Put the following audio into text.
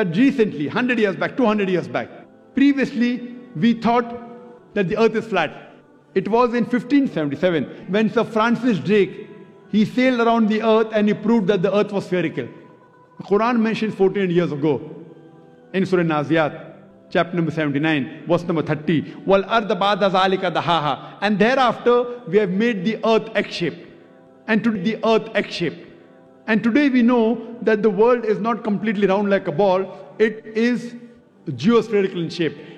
that recently, 100 years back, 200 years back, previously we thought that the earth is flat. It was in 1577 when Sir Francis Drake, he sailed around the earth and he proved that the earth was spherical. The Quran mentions 14 years ago in Surah Naziat, chapter number 79, verse number 30. Wal dahaha. And thereafter, we have made the earth egg-shaped. And today we know that the world is not completely round like a ball. It is geospherical in shape.